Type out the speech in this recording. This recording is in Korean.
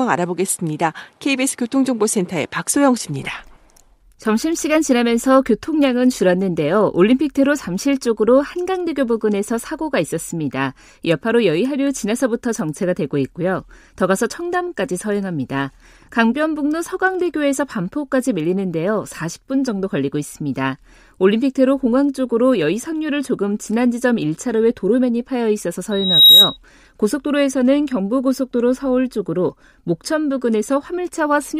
알아보겠습니다. KBS 교통정보센터의 박소영 씨입니다. 점심시간 지나면서 교통량은 줄었는데요. 올림픽대로 잠실 쪽으로 한강대교 부근에서 사고가 있었습니다. 여파로 여의하류 지나서부터 정체가 되고 있고요. 더 가서 청담까지 서행합니다. 강변북로 서강대교에서 반포까지 밀리는데요. 40분 정도 걸리고 있습니다. 올림픽대로 공항 쪽으로 여의 상류를 조금 지난 지점 1차로에 도로면이 파여 있어서 서행하고요. 고속도로에서는 경부고속도로 서울 쪽으로 목천 부근에서 화물차와